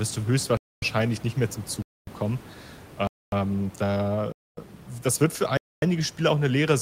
wirst du höchstwahrscheinlich nicht mehr zum Zug kommen. Ähm, da, das wird für einige Spieler auch eine Lehre